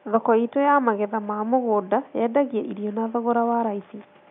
Thoko itũ ya magetha ma mũgũnda yendagia irio na thogoro wa raithi